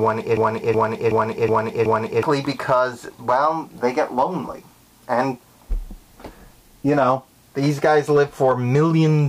one issue, basically because, well, they get lonely. And, you know, these guys live for millions